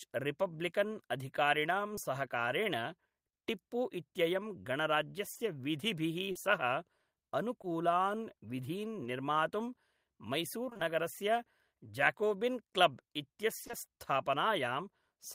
Republican अधिकारिणां सहकारेण, टिप्पु इत्ययं गणराज्यस्य विधिभिः सह अनुकूलान् विधीन् निर्मातुं मैसूरुनगरस्य जाकोबिन् क्लब् इत्यस्य स्थापनायां